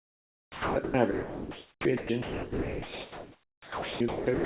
While at Maryland, Friedgen had many assistants continue their coaching